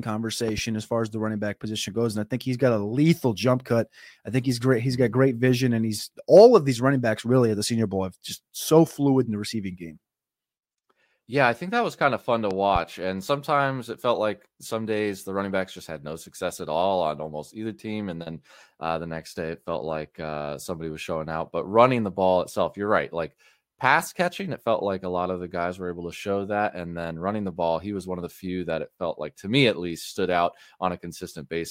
conversation as far as the running back position goes. And I think he's got a lethal jump cut. I think he's great. He's got great vision, and he's all of these running backs really at the Senior Bowl have just so fluid in the receiving game. Yeah, I think that was kind of fun to watch. And sometimes it felt like some days the running backs just had no success at all on almost either team. And then uh, the next day it felt like uh, somebody was showing out. But running the ball itself, you're right. Like Pass catching, it felt like a lot of the guys were able to show that. And then running the ball, he was one of the few that it felt like, to me at least, stood out on a consistent basis